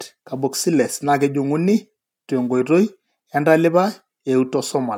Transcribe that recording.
carboxylase naa kejung'uni tenkoitoi entalipa eautosomal.